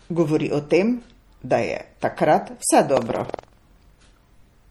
govori o tem, da je takrat vse dobro.